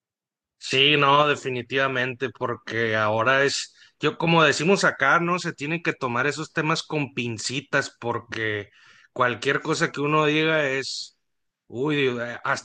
Sí, no, definitivamente, porque ahora es, yo como decimos acá, ¿no? Se tienen que tomar esos temas con pincitas porque cualquier cosa que uno diga es, uy, hasta